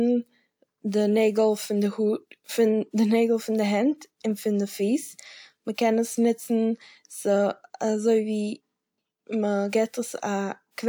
די נעגל פון די האר- פון די נעגל פון די הענט און פון די פיס. מ'קען עס נוצן- ס'אזויווי מ'געט עס א